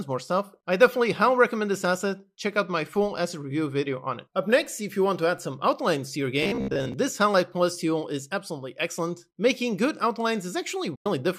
more stuff, I definitely highly recommend this asset. Check out my full asset review video on it. Up next, if you want to add some outlines to your game, then this Highlight Plus tool is absolutely excellent. Making good outlines is actually really